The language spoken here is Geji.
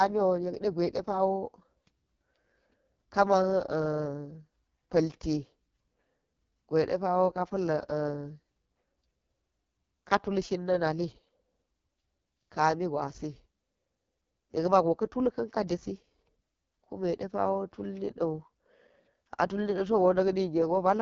kamiwo yekde gwe ɗe pawo kaman plti gwe ɗe pawo ka tulshin ni nali kami gwasi yekmago ka̱ tul ka̱n kadeshi kunie de pawo tul ne da̱u a tul ni da̱ sogo niknigegwo mbalin